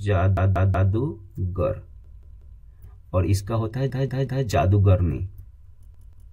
जादूगर और इसका होता है जादूगरनी